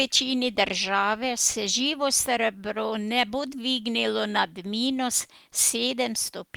večini države se živo srebro ne bo dvignilo nad minus sedem stopinj